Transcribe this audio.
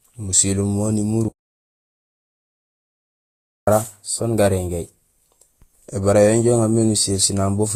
musilum moni murubo: ébara sén garingééj. Ēbara yo inja uŋamé miin usiil sinaaŋ bu